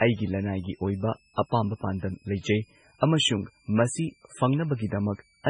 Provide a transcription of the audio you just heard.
ꯑꯩꯒꯤ ꯂꯟꯅꯥꯏꯒꯤ ꯑꯣꯏꯕ ꯑꯄꯥꯝꯕ ꯄꯥꯟꯗꯝ ꯂꯩꯖꯩ ꯑꯃꯁꯨꯡ ꯃꯁꯤ ꯐꯪꯅꯕꯒꯤꯗꯃꯛ